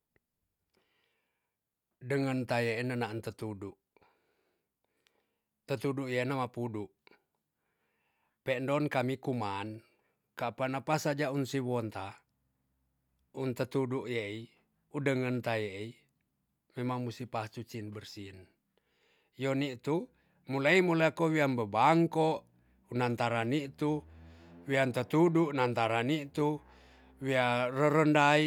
Dengen taye e nenaan tetudu. tetudu yena mapudu. pe endon kami kuman kapa napa saja un siwonta, un tetudu yeei undengen ta yeei memang musi pacucin bersin. yo ni tu mulai mulako wian bebangko unataran nitu, wian tetudu na taran nitu. wia rerendai